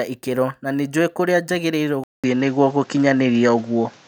ikĩro na nĩ njũĩ kũrĩa njagĩrĩirwo gũthiĩ nĩguo gũkinyanĩrithia ũguo."